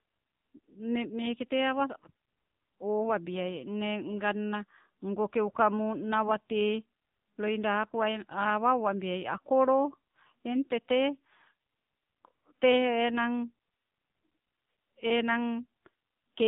mmeng meeke tee awa owa biai nne ngana ngoke uka munna watee loida apuainang, awa, awaloida owabiai akolo eng tete, te enang, enang